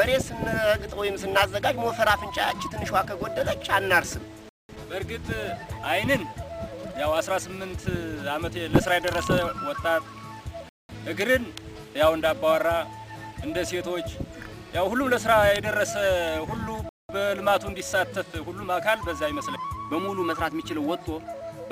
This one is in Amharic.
በሬ ስንረግጥ ወይም ስናዘጋጅ ሞፈር አፍንጫያች ትንሿ ከጎደለች አናርስም። በእርግጥ አይንን ያው 18 ዓመት ለስራ የደረሰ ወጣት እግርን ያው እንዳባወራ እንደ ሴቶች ያው ሁሉም ለስራ የደረሰ ሁሉ በልማቱ እንዲሳተፍ ሁሉም አካል በዛ ይመስላል። በሙሉ መስራት የሚችለው ወጥቶ